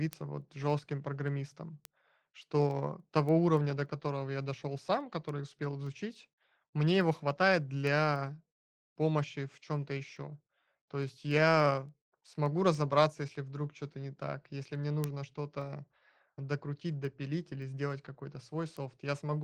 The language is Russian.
вот жестким программистом, что того уровня, до которого я дошел сам, который успел изучить, мне его хватает для помощи в чем-то еще. То есть я смогу разобраться, если вдруг что-то не так, если мне нужно что-то докрутить, допилить или сделать какой-то свой софт, я смогу